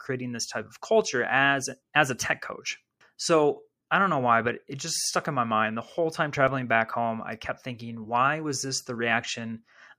creating this type of culture as as a tech coach. So I don't know why, but it just stuck in my mind the whole time traveling back home. I kept thinking, why was this the reaction